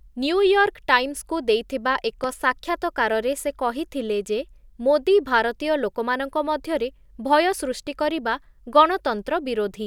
New York ଟାଇମ୍ସକୁ ଦେଇଥିବା ଏକ ସାକ୍ଷାତକାରରେ ସେ କହିଥିଲେ ଯେ, ମୋଦି ଭାରତୀୟ ଲୋକମାନଙ୍କ ମଧ୍ୟରେ ଭୟ ସୃଷ୍ଟି କରିବା ଗଣତନ୍ତ୍ର ବିରୋଧୀ